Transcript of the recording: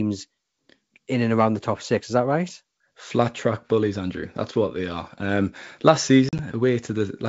teams in and around the top six. Is that right? Flat track bullies, Andrew. That's what they are. Um, last season, away to the